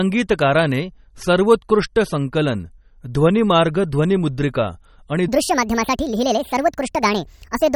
संगीतकाराने, सर्वोत्कृष्ट संकलन ध्वनिमार्ग ध्वनिमुद्रिका आणि दृश्य माध्यमासाठी लिहिलेले सर्वोत्कृष्ट गाणे, असे